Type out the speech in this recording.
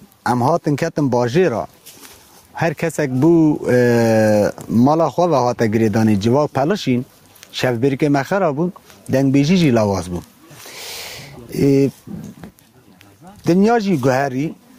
امهاتن هاتن کتن باجه را هر کسک بو مالا خواه و هاته گریدانی جوا پلشین شف بری که مخرا بون دنگ بیجی جی لواز بون دنیا جی گوهری